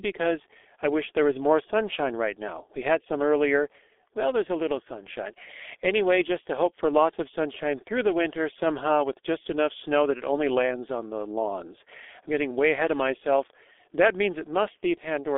because I wish there was more sunshine right now. We had some earlier. Well, there's a little sunshine. Anyway, just to hope for lots of sunshine through the winter somehow with just enough snow that it only lands on the lawns. I'm getting way ahead of myself. That means it must be Pandora's